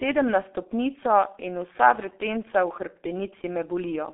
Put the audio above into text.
Sedem na stopnico in vsa vretenca v hrbtenici me bolijo.